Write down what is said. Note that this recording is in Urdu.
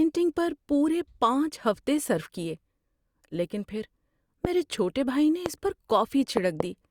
پینٹنگ پر پورے پانچ ہفتے صرف کئے لیکن پھر میرے چھوٹے بھائی نے اس پر کافی چھڑک دی۔